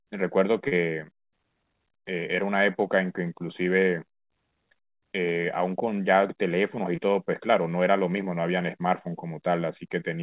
recuerdo que eh, era una época en que inclusive eh, aún con ya teléfonos y todo, pues claro, no era lo mismo, no habían smartphone como tal, así que